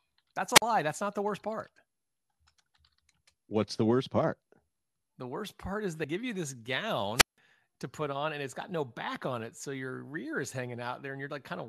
That's a lie. That's not the worst part. What's the worst part? The worst part is they give you this gown to put on and it's got no back on it. So your rear is hanging out there and you're like kind of